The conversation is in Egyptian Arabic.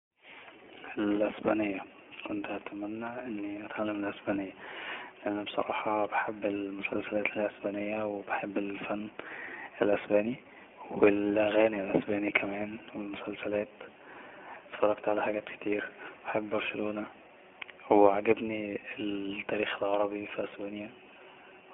الإسبانية كنت هتمنى اني اتعلم الإسبانية لاني بصراحة بحب المسلسلات الاسبانية وبحب الفن الاسباني والاغاني الاسباني كمان والمسلسلات اتفرجت على حاجات كتير بحب برشلونه وعاجبني التاريخ العربي في اسبانيا